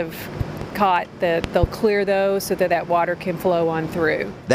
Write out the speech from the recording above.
have caught, the, they'll clear those so that that water can flow on through.